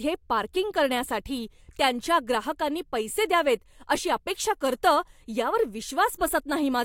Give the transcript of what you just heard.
parking करण्यासाठी त्यांच्या ग्राहकांनी पैसे द्यावेत अशी अपेक्षा करतं, यावर विश्वास बसत नाही